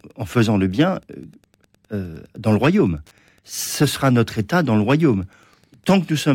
en faisant le bien euh, dans le royaume. Ce sera notre état dans le royaume. Tant que nous sommes